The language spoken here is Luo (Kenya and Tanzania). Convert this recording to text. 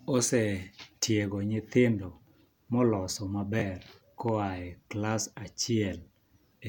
osetiego nyithindo moloso maber koae klas achiel e